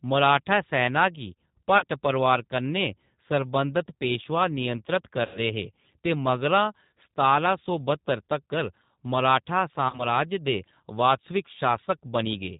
मराठा सैना गी भट परोआर कन्नै सरबंधित पेशवा नियंत्रित करदे हे ते मगरा सतारां सौ ब्हत्तर तक्कर मराठा सामराज दे वास्तविक शासक बनी गे।